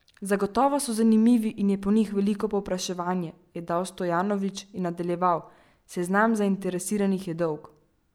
Zagotovo so zanimivi in je po njih veliko povpraševanje,' je dejal Stojanović in nadaljeval: 'Seznam zainteresiranih je dolg.